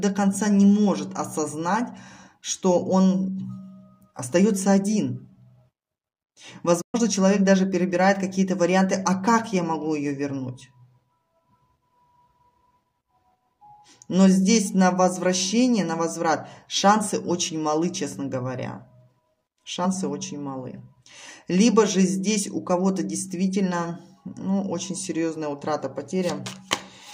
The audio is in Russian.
до конца не может осознать, что он остается один, Возможно, человек даже перебирает какие-то варианты, а как я могу ее вернуть? Но здесь на возвращение, на возврат шансы очень малы, честно говоря. Шансы очень малы. Либо же здесь у кого-то действительно ну, очень серьезная утрата, потеря.